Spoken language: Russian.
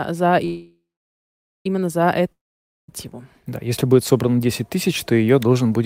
за, именно за эту инициативу. Да, если будет собрано 10 тысяч, то ее должен будет